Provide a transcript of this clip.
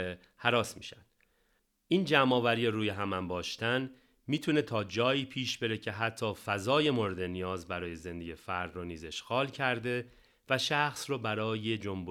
حراس میشن این جمعآوری روی هم باشتن میتونه تا جایی پیش بره که حتی فضای مورد نیاز برای زندگی فرد رو نیز اشغال کرده و شخص رو برای جنب